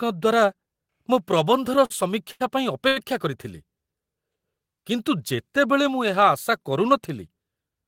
ଦ୍ୱାରା ମୋ ପ୍ରବନ୍ଧର ସମୀକ୍ଷା ପାଇଁ ଅପେକ୍ଷା କରିଥିଲି, କିନ୍ତୁ ଯେତେବେଳେ ମୁଁ ଏହା ଆଶା କରୁନଥିଲି